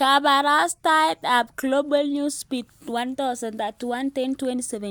Kabarastaosyek ab Global Newsbeat 1000 31.10.2017